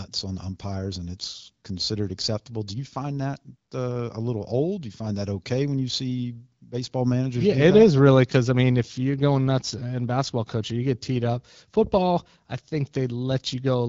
on umpires and it's considered acceptable. Do you find that uh, a little old? Do you find that okay when you see baseball managers? Yeah, it is really because I mean, if you're going nuts and basketball coach, you get teed up. Football, I think they let you go a